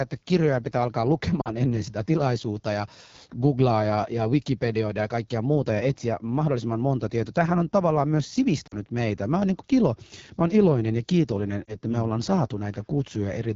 että kirjoja pitää alkaa lukemaan ennen sitä tilaisuutta ja googlaa ja, ja Wikipedioida ja kaikkia muuta ja etsiä mahdollisimman monta tietoa. Tähän on tavallaan myös sivistänyt meitä. Mä oon, niin kilo, mä oon iloinen ja kiitollinen, että me mm. ollaan saatu näitä kutsuja eri